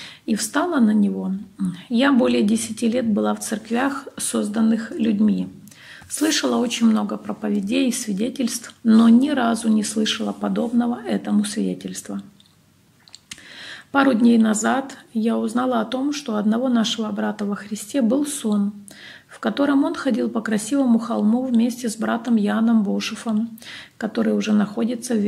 и встала на него, я более десяти лет была в церквях, созданных людьми. Слышала очень много проповедей и свидетельств, но ни разу не слышала подобного этому свидетельства – Пару дней назад я узнала о том, что одного нашего брата во Христе был сон, в котором он ходил по красивому холму вместе с братом Яном Бошефом, который уже находится в